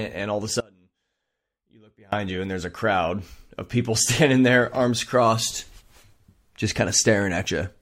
and all of a sudden, behind you and there's a crowd of people standing there, arms crossed, just kind of staring at you.